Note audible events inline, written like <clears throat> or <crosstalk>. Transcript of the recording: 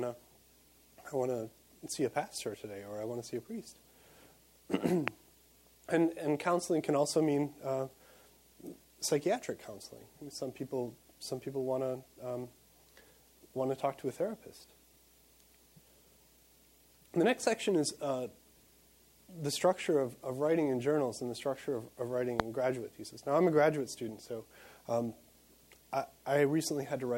to I want to see a pastor today, or I want to see a priest. <clears throat> and and counseling can also mean uh, psychiatric counseling. I mean, some people some people want to um, want to talk to a therapist. The next section is uh, the structure of, of writing in journals and the structure of, of writing in graduate theses. Now, I'm a graduate student, so um, I, I, recently had to write